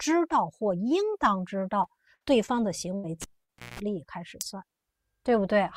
知道或应当知道对方的行为利益开始算，对不对？